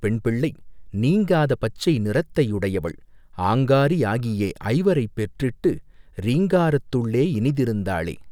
பெண்பிள்ளை நீங்காத பச்சை நிறத்தையுடையவள் ஆங்காரியாகியே ஐவரைப் பெற்றிட்டு ரீங்காரத்துள்ளே யினிதிருந்தாளே.